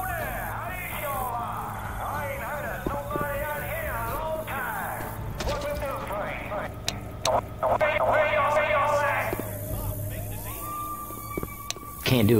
Can't do